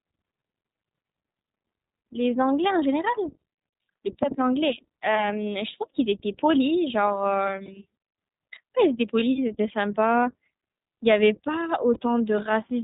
Les Anglais en général, le peuple anglais, euh, je trouve qu'ils étaient polis, genre... euh, ouais, Ils étaient polis, ils étaient sympas. Il n'y avait pas autant de racisme,